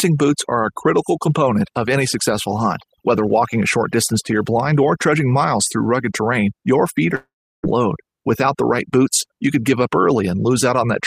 Hunting boots are a critical component of any successful hunt. Whether walking a short distance to your blind or trudging miles through rugged terrain, your feet are load. Without the right boots, you could give up early and lose out on that